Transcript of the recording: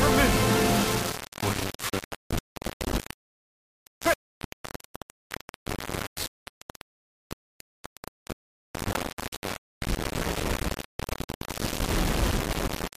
from me! What are you afraid of? It's a trick! You were right, Smith. You're always right.